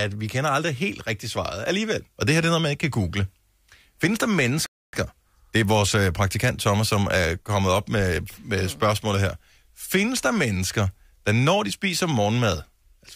at vi kender aldrig helt rigtigt svaret alligevel. Og det her det er noget, man ikke kan google. Findes der mennesker, det er vores øh, praktikant Thomas, som er kommet op med, med mm. spørgsmålet her. Findes der mennesker, der når de spiser morgenmad, altså